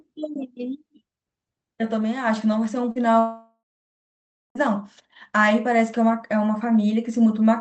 pra Lorraine. Eu também acho que não vai ser um final, não. Aí parece que é uma, é uma família que se muda pra uma